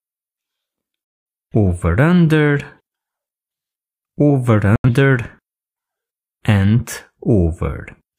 over under, over under, and over.